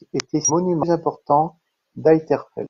est monument plus important d'Eiterfeld.